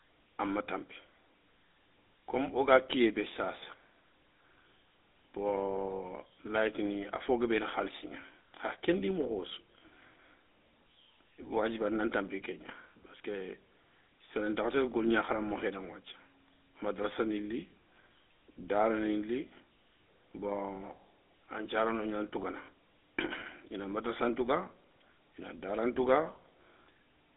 ama tampi comme o ga kiye be sassa. Bon laayi tini a fo gabe ni khalissi gna. kha ke ndi mokho sou wadjibi ana tampi ke gna. parceque sere ntakha ntélé goligna kharamokhé daŋa wathia, madarassa ni li, daara ni li bon an nthiarano gnani tougana. Ina madarasa ntouga, ina daara ntouga,